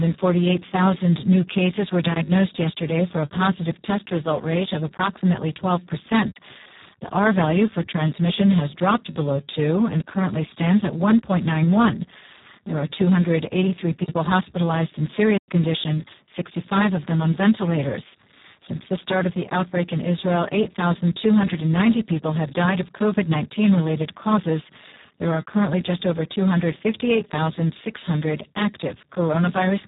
than 48,000 new cases were diagnosed yesterday for a positive test result rate of approximately 12 percent. The R value for transmission has dropped below 2 and currently stands at 1.91. There are 283 people hospitalized in serious condition, 65 of them on ventilators. Since the start of the outbreak in Israel, 8,290 people have died of COVID 19 related causes. There are currently just over 258,600 active coronavirus